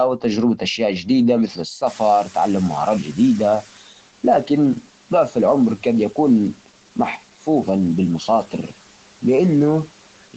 لكن لو عندي ضعف أمري أقدر أعيش أكثر، أتعلم أكثر، أكتسب خبرات وأصلح أخطائي، وأرجع أعيش اللحظة من جديد. الفلوس تقدر تجمعها في أي وقت.